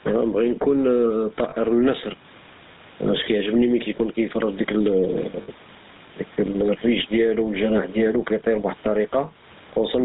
غنبغي نكون طائر النسر حيت كيعجبني ملي كيكون كيفرج الجناح ديالو والريش ديالو وكيطير بواحد الطريقة خصوصا ملي